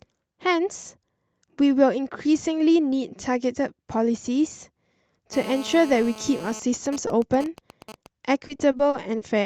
hence we will increasingly need targeted policies to ensure that we keep our systems open equitable and fair